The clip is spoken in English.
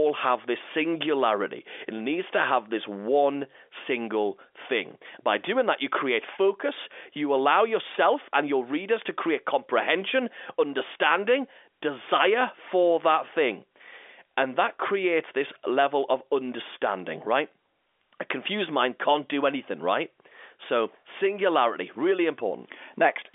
all have this singularity. It needs to have this one single thing. By doing that, you create focus, you allow yourself and your readers to create comprehension, understanding, desire for that thing. And that creates this level of understanding, right? A confused mind can't do anything, right? So, singularity, really important. Next,